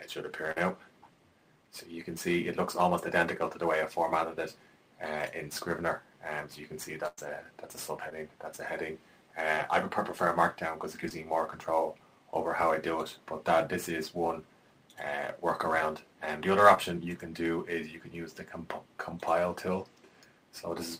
it should appear now. So you can see it looks almost identical to the way I formatted it uh, in Scrivener. Um, so you can see that's a that's a subheading, that's a heading. Uh, I would prefer Markdown because it gives me more control over how I do it. But that this is one uh, workaround. And the other option you can do is you can use the comp compile tool. So this is